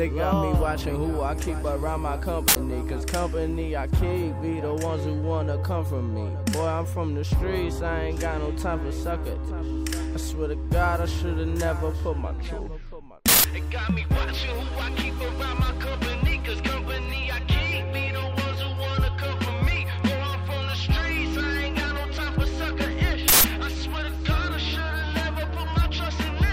They got me watching who I keep around my company. Cause company I keep be the ones who wanna come from me. Boy, I'm from the streets, I ain't got no time for suckers. I swear to God, I should've never put my truth. It got me watching